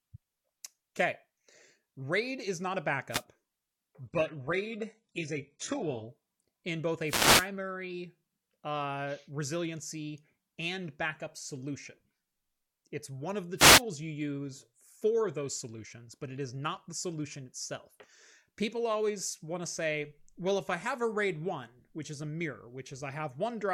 Okay. RAID is not a backup. But raid is a tool in both a primary uh, resiliency and backup solution. It's one of the tools you use for those solutions, but it is not the solution itself. People always want to say, well, if I have a RAID 1, which is a mirror, which is I have one